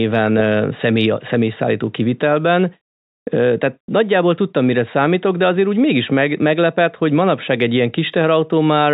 néven személy, személyszállító kivitelben, tehát nagyjából tudtam, mire számítok, de azért úgy mégis meg, meglepett, hogy manapság egy ilyen kis teherautó már